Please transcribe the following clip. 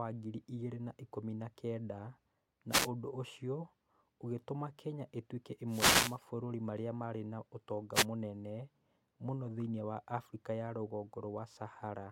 wa ngiri igĩrĩ na ikũmi na kenda, na ũndũ ũcio ũgĩtũma Kenya ĩtuĩke ĩmwe ya mabũrũri marĩa marĩ na ũtonga mũnene mũno thĩinĩ wa Afrika ya rũgongo rwa Sahara.